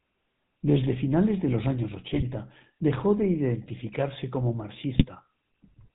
Desde finales de los años ochenta dejó de identificarse como marxista.